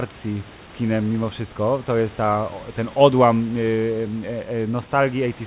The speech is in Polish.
kinem mimo wszystko. To jest ta, ten odłam y, y, y, nostalgii 80